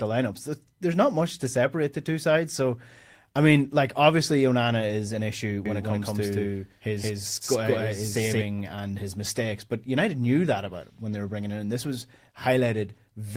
the lineups, there's not much to separate the two sides. So, I mean, like obviously Onana is an issue when it comes to his uh, his saving and his mistakes. But United knew that about him when they were bringing him in. This was highlighted